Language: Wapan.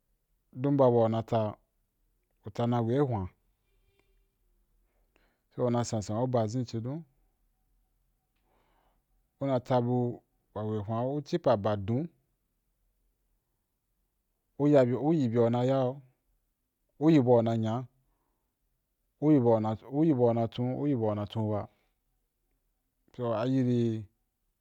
Tun ba bua u na tsa u tsa we i hwan’a so na sansan u ba ʒin’i cidon u na tsabu we hwan̄a, u ci pa’ ba don u ya be, u yi be wa u na ya yo, u yi bua u na nya’, u yi, u bua una chon’u ba, so ayi